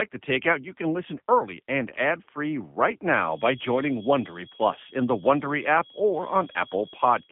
the takeout, you can listen early and ad-free right now by joining Wondery Plus in the Wondery app or on Apple